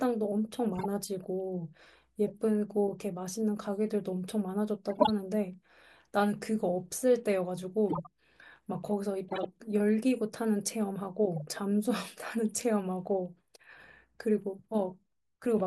식당도 엄청 많아지고 예쁘고 이렇게 맛있는 가게들도 엄청 많아졌다고 하는데 나는 그거 없을 때여가지고 막 거기서 막 열기구 타는 체험하고 잠수함 타는 체험하고 그리고 어 그리고